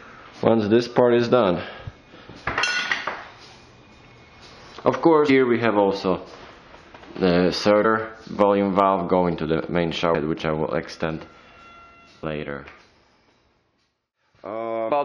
once this part is done. Of course here we have also the center volume valve going to the main shower head which I will extend later. Um, about